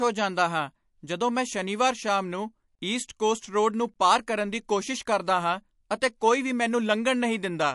ਹੋ ਜਾਂਦਾ ਹਾਂ ਜਦੋਂ ਮੈਂ ਸ਼ਨੀਵਾਰ ਸ਼ਾਮ ਨੂੰ ਈਸਟ ਕੋਸਟ ਰੋਡ ਨੂੰ ਪਾਰ ਕਰਨ ਦੀ ਕੋਸ਼ਿਸ਼ ਕਰਦਾ ਹਾਂ ਅਤੇ ਕੋਈ ਵੀ ਮੈਨੂੰ ਲੰਘਣ ਨਹੀਂ ਦਿੰਦਾ।